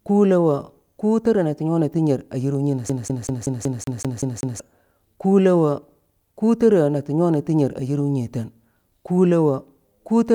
kulewoh kutere nati nyo nati nyer yirwu nyinaser kulewoh ku tere natin nyo nati nyer yirwu nyiteen kulewoh kutere